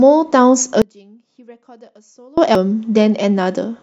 Motown's album then another